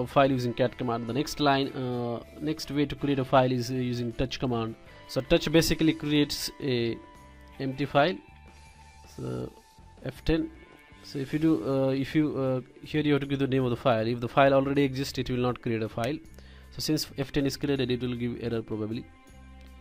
file using cat command the next line uh, next way to create a file is uh, using touch command so touch basically creates a empty file so uh, f10 so if you do uh, if you uh, here you have to give the name of the file if the file already exists it will not create a file so since f10 is created it will give error probably